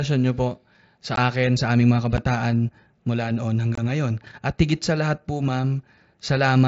nyo po sa akin, sa aming mga kabataan mula noon hanggang ngayon. At tigit sa lahat po, ma'am, salamat